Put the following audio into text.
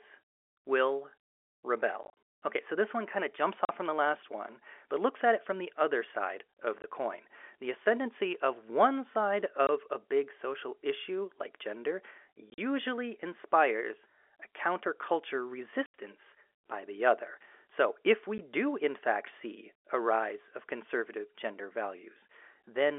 will rebel. Okay, so this one kind of jumps off from the last one, but looks at it from the other side of the coin. The ascendancy of one side of a big social issue, like gender, usually inspires a counterculture resistance by the other. So, if we do in fact see a rise of conservative gender values, then